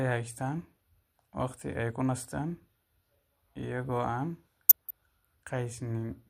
ay haystaan ??wakhti ay ku nastaan ??iyaga oo aan qasnayn.